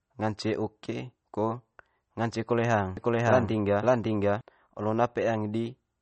ngance oke ko ngance kole hang, landing gah olo na peang di